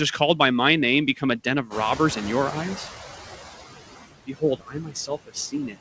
is called by my name become a den of robbers in your eyes? Behold, I myself have seen it,